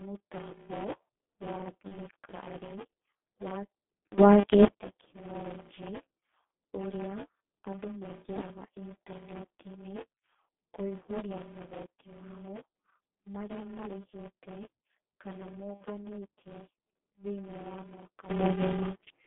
mũtambo wa thirikari, wa wa gĩtekinoronjĩ, ũrĩa andũ maingĩraga intaneti-inĩ, kũihũria magooti mao, marĩa marĩhĩte kana monganĩtie thĩiniĩ wa mwaka mũgima.